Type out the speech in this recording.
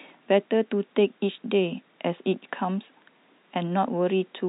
better to take each day as it comes and not worry too